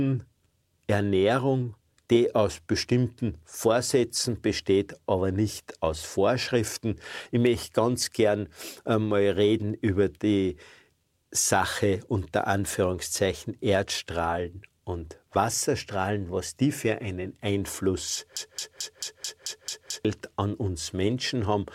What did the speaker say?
Ernährung, die aus bestimmten Vorsätzen besteht, aber nicht aus Vorschriften. Ich möchte ganz gern äh, mal reden über die Sache unter Anführungszeichen Erdstrahlen und Wasserstrahlen, was die für einen Einfluss Umwelt an uns Menschen haben.